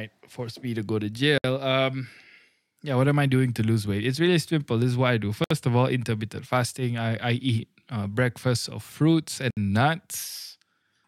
force me to go to jail. Um, yeah, what am I doing to lose weight? It's really simple. This is what I do. First of all, intermittent fasting. I, I eat uh, breakfast of fruits and nuts